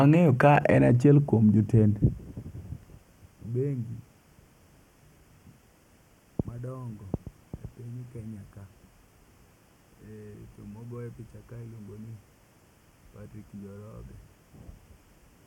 Mang'eyo ka en achiel kuom jotend bengi madongo e piny Kenya ka, to mogoye picha ka iluongo ni patrick Njoroge.